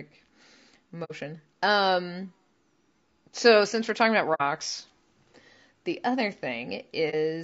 motion. Um, so, since we're talking about rocks, the other thing is